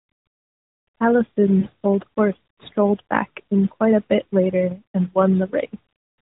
Taliesin's old horse strolled back in quite a bit later and won the race.